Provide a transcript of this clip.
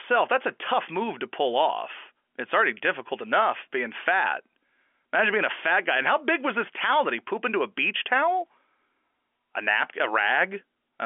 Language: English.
myself, that's a tough move to pull off. It's already difficult enough being fat. Imagine being a fat guy. And how big was this towel? Did he poop into a beach towel? A nap, a rag? I